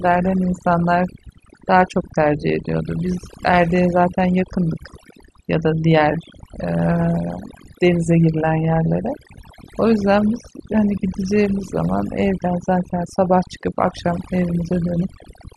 şehirlerden insanlar daha çok tercih ediyordu. Biz Erdek'e zaten yakındık ya da diğer e, denize girilen yerlere. O yüzden biz hani gideceğimiz zaman evden zaten sabah çıkıp akşam evimize dönüp